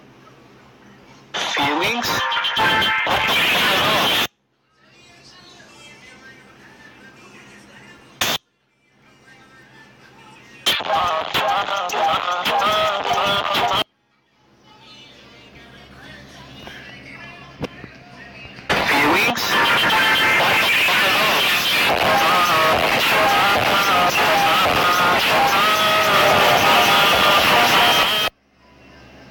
things.